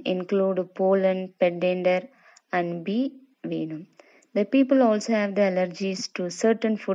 include pollen, pet dander and bee venom. The people also have the allergies to certain food